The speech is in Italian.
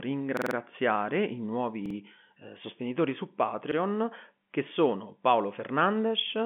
ringraziare i nuovi eh, sostenitori su Patreon che sono Paolo Fernandes,